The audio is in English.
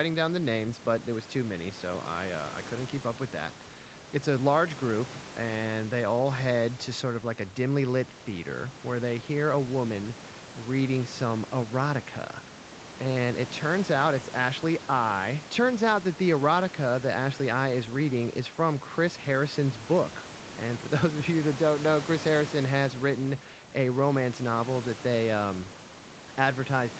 writing down the names, but there was too many, so I uh, I couldn't keep up with that. It's a large group, and they all head to sort of like a dimly lit theater where they hear a woman reading some erotica. And it turns out it's Ashley I. Turns out that the erotica that Ashley I is reading is from Chris Harrison's book. And for those of you that don't know, Chris Harrison has written a romance novel that they um, advertised